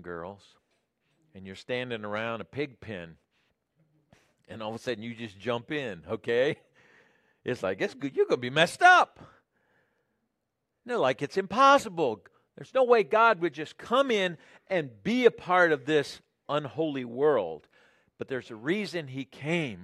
girls, and you're standing around a pig pen, and all of a sudden you just jump in, okay? It's like, it's good. you're going to be messed up. No, like, it's impossible. There's no way God would just come in and be a part of this unholy world. But there's a reason He came